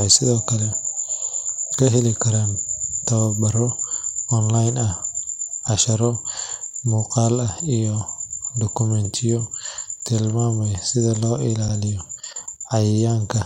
waxay sidoo kale ka heli karaan tababaro online ah, casharro muuqaal ah, iyo dukumentiyo tilmaamaya sida loo ilaaliyo cayayaanka